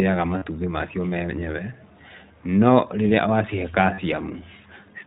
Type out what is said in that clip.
matumbĩ macio me enyewe no rĩrĩa wacihe calcium